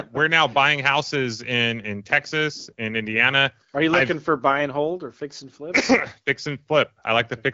we're now buying houses in in Texas in Indiana. Are you looking I've, for buy and hold or fix and flip? fix and flip. I like to fix